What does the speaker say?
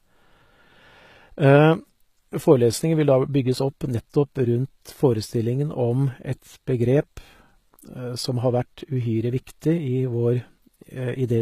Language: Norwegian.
Forelesningen vil da vu bygges opp nettopp rundt forestillingen om et begrep som har vært uhyre viktig i vår